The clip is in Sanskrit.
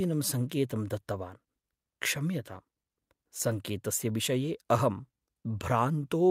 सङ्केतं दत्तवान्। क्षम्यताम्। सङ्केतस्य विषये अहं भ्रान्तोऽभूवम्।